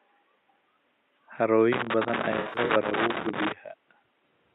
Harooyin badan ayaa leh waraabowga biyaha.